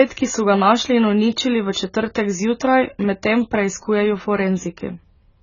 ki so ga našli in uničili v četrtek zjutraj, medtem preiskujejo forenziki.